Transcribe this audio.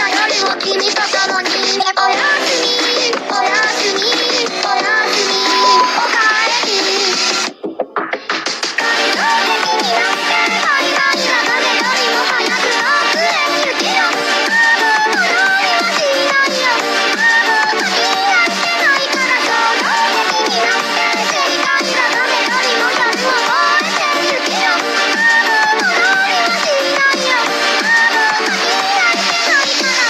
待あれを君と共に